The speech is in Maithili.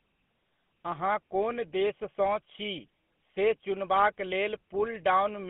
अहाँ कोन देशसँ छी से चुनबाक लेल पुलडाउन